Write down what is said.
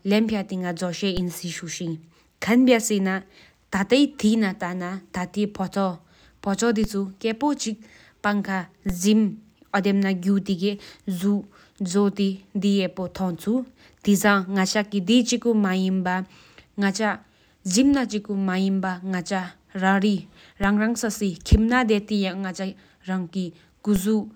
ཀོ་མེད་པ་ང་ཆགི་རང་རང་བསོ་སི་ཁེམ་ན་དེ་ཏི་རང་གི་འཇུ་དི་ཇོ་སུ་ཤས་ན་ཨོ་དི་ལོ་ང་ཆི་གི་རུ་ཏི་ནེ་ཆི་ཇི་ཏི་ཨ་ཏ་མེཆ་ རུ་ཏི་ནེ་